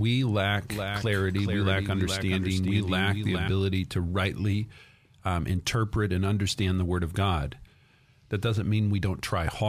we lack clarity, we lack understanding, we lack the ability to rightly um, interpret and understand the Word of God. That doesn't mean we don't try